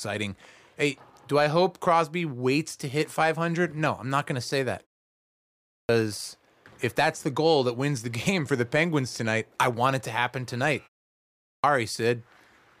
exciting. Hey, do I hope Crosby waits to hit 500? No, I'm not going to say that because if that's the goal that wins the game for the Penguins tonight, I want it to happen tonight. Sorry, Sid.